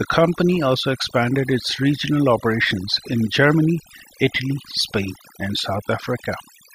company also expanded its regional operations in Germany, Italy, Spain and South Africa.